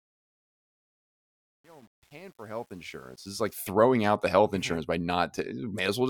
and then at a certain point I was like, "Yo, I'm paying for health insurance. This is like throwing out the health insurance by not. to. Eh, may as well